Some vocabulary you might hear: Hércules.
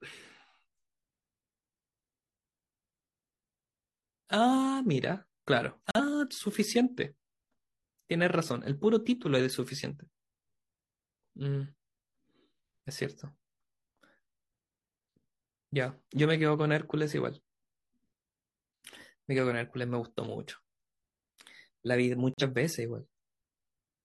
Ah, mira, claro. Ah, suficiente. Tienes razón. El puro título es de suficiente. Mm, es cierto. Ya, yo me quedo con Hércules igual. Me quedo con Hércules, me gustó mucho. La vi muchas veces igual.